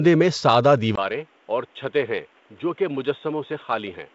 میں سادہ دیواریں اور چھتیں ہیں جو کہ مجسموں سے خالی ہیں۔